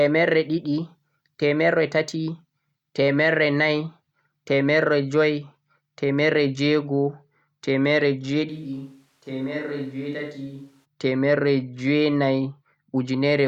temerre ɗiɗi, temerre tati, temerre nai, temerre joi, temerre jweego, temerre jweeɗiɗi, temerre jweetati, temerre jweenai ujunere